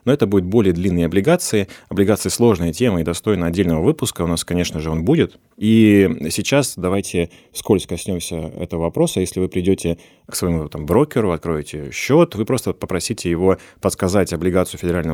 но это будет более длинные облигации. Облигации сложная тема и достойна отдельного выпуска, у нас, конечно же, он будет. И сейчас давайте скользко коснемся этого вопроса. Если вы придете к своему там, брокеру, откроете счет, вы просто попросите его подсказать облигацию федерального